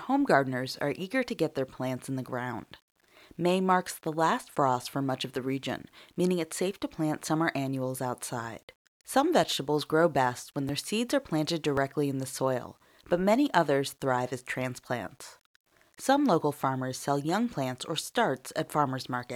home gardeners are eager to get their plants in the ground. May marks the last frost for much of the region, meaning it's safe to plant summer annuals outside. Some vegetables grow best when their seeds are planted directly in the soil, but many others thrive as transplants. Some local farmers sell young plants or starts at farmers